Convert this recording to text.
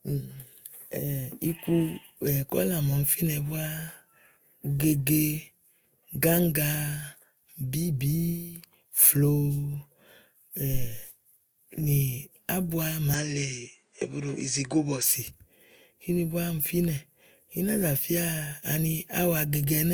iku kɔ̀là màa ɔmi fínɛ búá gege gáŋga, bìíbìií, fl̀òo nì ábua màa lé ebud̀ò ìzìgo bɔ̀sì, kíni búá ɔmi fínɛ̀ íná zà fía ani áwage ge